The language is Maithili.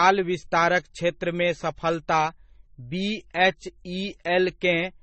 काल विस्तारक क्षेत्रमे सफलता बीएचइएल केँ